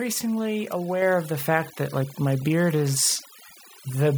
increasingly aware of the fact that like my beard is the